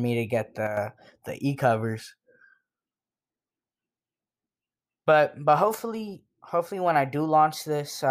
me to get the the e covers. But but hopefully hopefully when I do launch this